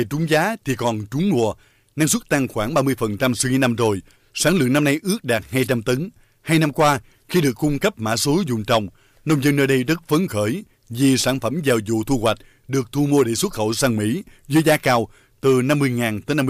trúng giá thì còn trúng mùa, năng suất tăng khoảng 30% so với năm rồi. Sản lượng năm nay ước đạt 200 tấn. Hai năm qua, khi được cung cấp mã số dùng trồng, nông dân nơi đây rất phấn khởi vì sản phẩm vào vụ thu hoạch được thu mua để xuất khẩu sang Mỹ với giá cao từ 50.000 tới